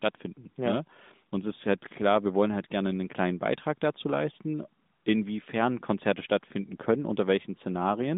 stattfinden. Ja. Ne? Uns ist halt klar, wir wollen halt gerne einen kleinen Beitrag dazu leisten, inwiefern Konzerte stattfinden können, unter welchen Szenarien.